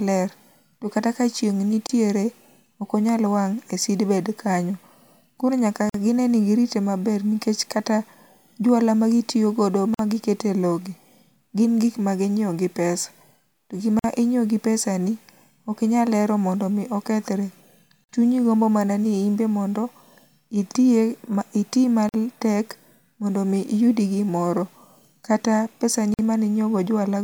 maler. To kata ka chieng' nitiere ok nyal wang' e seedbed kanyo koro nyaka gine ni girite maber nikech kata juala magitiyo godo magi kete lowo gi gin gik maginyiewo gi pesa to gima inyiewo gi pesani ok inyal hero monfo mi okethre, chunyi gmbo man ani in be mondo iti matek mondo mi iyud gimoro. Kata pesani mane inyiewo go jualago,